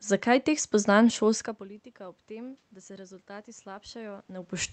Zakaj teh spoznanj šolska politika ob tem, da se rezultati slabšajo, ne upošteva?